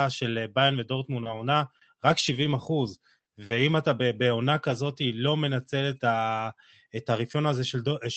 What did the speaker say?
של ביין ודורטמון העונה, רק 70 אחוז, ואם אתה בעונה כזאת לא מנצל את, ה, את הרפיון הזה של, דו,